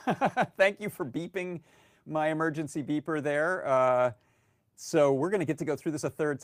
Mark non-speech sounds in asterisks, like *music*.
*laughs* Thank you for beeping my emergency beeper there. Uh, so we're going to get to go through this a third